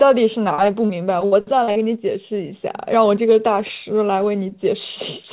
到底是哪里不明白？我再来给你解释一下，让我这个大师来为你解释一下。